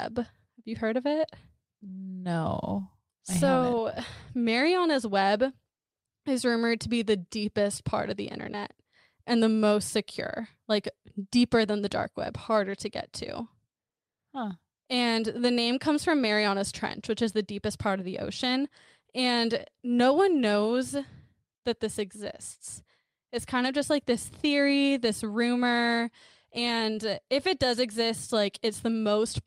Have you heard of it? No. I so, haven't. Mariana's Web is rumored to be the deepest part of the internet and the most secure, like deeper than the dark web, harder to get to. Huh. And the name comes from Marianas Trench, which is the deepest part of the ocean. And no one knows that this exists. It's kind of just like this theory, this rumor. And if it does exist, like it's the most